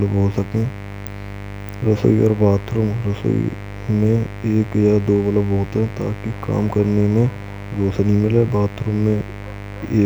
bulb ho ske h. Rasoi aur bathroom rasoi ma ek ya do bulb hot h taki kam krne ma roshini mile bathroom ma